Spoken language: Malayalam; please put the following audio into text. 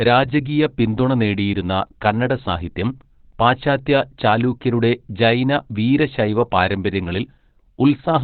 രാജകീയ പിന്തുണ നേടിയിരുന്ന കന്നഡ സാഹിത്യം, പാശ്ചാത്യ ചാലൂക്യരുടെ ജൈന വീരശൈവ പാരമ്പര്യങ്ങളിൽ